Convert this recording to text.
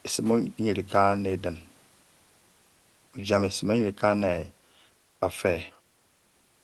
esim onyirika ne din. bujam esim onyirika ne bafe.